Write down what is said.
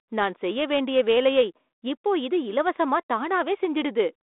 நான் செய்ய வேண்டிய வேலையை இப்போ இது இலவசமா தானாவே செஞ்சிடுது.